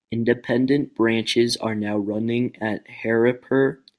Independent branches are now running at Haripur,